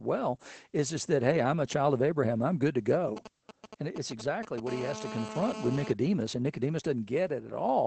well, is just that, Hey, I'm a child of Abraham, I'm good to go. And it's exactly what he has to confront with Nicodemus. And Nicodemus doesn't get it at all.